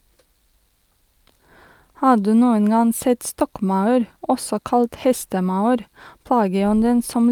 Har du noen gang sett stokkmaur , også kalt hestemaur, plageånden som